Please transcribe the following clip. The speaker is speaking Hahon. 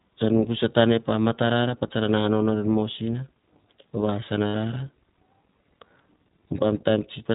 tsa nugu sata ne pa matarara. Tso vasana arara. Hubam taim tsara